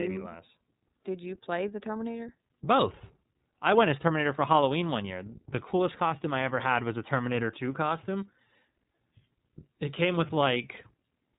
Maybe less. Did you play the Terminator? Both. I went as Terminator for Halloween one year. The coolest costume I ever had was a Terminator 2 costume. It came with like